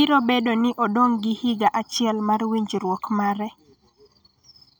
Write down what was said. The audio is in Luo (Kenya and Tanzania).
biro bedo ni odong' gi higa achiel mar winjruok mare